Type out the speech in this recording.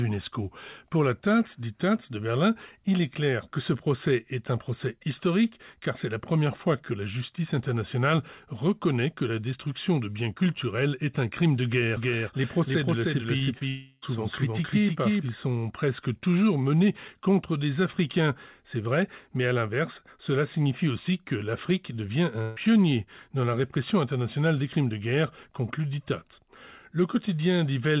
l'UNESCO. Pour la TATS, dit TATS de Berlin, il est clair que ce procès est un procès historique car c'est la première fois que la justice internationale reconnaît que la destruction de biens culturels est un crime de guerre. Les procès de la CPI souvent critiqués parce qu'ils sont presque toujours menés contre des Africains. C'est vrai, mais à l'inverse, cela signifie aussi que l'Afrique devient un pionnier dans la répression internationale des crimes de guerre, conclut Dittat. Le quotidien d'ivelt